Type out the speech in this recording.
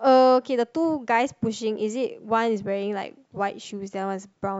uh okay the two guys pushing is it one is wearing like white shoes the other one is brown